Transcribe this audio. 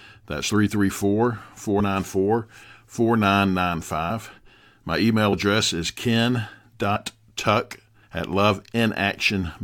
That's 334 494 4995. My email address is ken.tuck at loveinactionministries.com